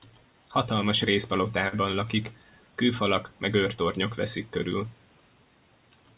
Hatalmas rézpalotában lakik, kőfalak meg őrtornyok veszik körül.